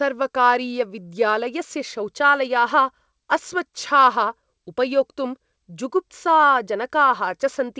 सर्वकारीयविद्यालयस्य शौचालयाः अस्वच्छाः, उपयोक्तुं जुगुप्साजनकाः च सन्ति।